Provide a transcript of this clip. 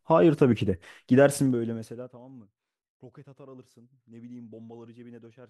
Hayır tabii ki de. Gidersin böyle mesela tamam mı? Roket atar alırsın. Ne bileyim bombaları cebine döşersin.